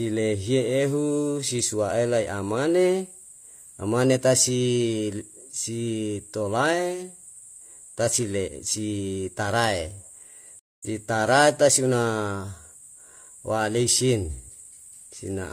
lehiye ehu, si suwae lai amane, amane ta si, si tolae, ta sile, si tarae. si tarae tae si una waele sin, sina